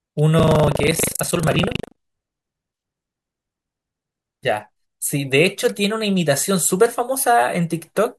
uno que es azul marino. Ya. Sí, de hecho tiene una imitación súper famosa en TikTok